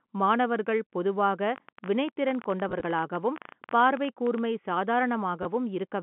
மாணவர்கள் பொதுவாக வினைத்திறன் கொண்டவர்களாகவும், பார்வைக் கூர்மை சாதாரணமாகவும் இருக்க